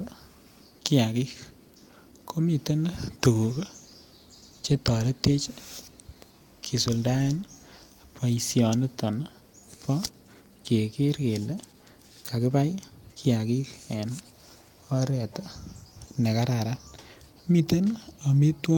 kiagik komiten tuguk chetoret kisuldaen boisionito keker kele kakibai kiagik en oret nekararan ,miten amitwokik